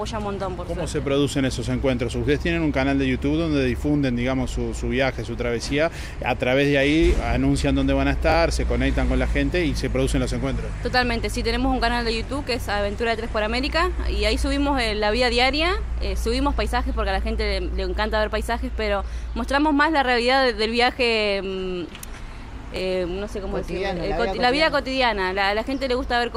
apoya un montón, por ¿Cómo se producen esos encuentros? Ustedes tienen un canal de YouTube donde difunden, digamos, su, viaje, su travesía. A través de ahí anuncian dónde van a estar, se conectan con la gente y se producen los encuentros. Totalmente. Sí, tenemos un canal de YouTube que es Aventura de Tres por América y ahí subimos eh, la vida diaria, eh, subimos paisajes porque a la gente le, encanta ver paisajes, pero mostramos más la realidad del viaje... Mm, eh, no sé cómo decirlo, la, vida cotidiana. La, la gente le gusta ver